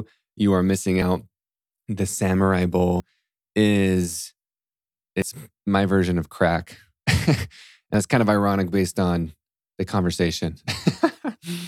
you are missing out. The Samurai Bowl is it's my version of crack. and that's kind of ironic based on the conversation.